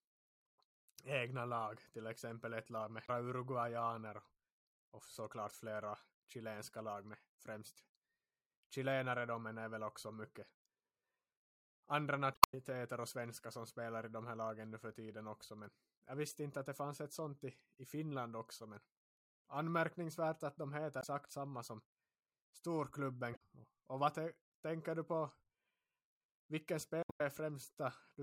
egna lag, till exempel ett lag med bara uruguayaner och såklart flera chilenska lag med främst chilenare då, men är väl också mycket andra nationaliteter och svenskar som spelar i de här lagen nu för tiden också. Men jag visste inte att det fanns ett sånt i, i Finland också, men anmärkningsvärt att de heter exakt samma som storklubben Och vad tänker du på? Vilken spelare är främsta du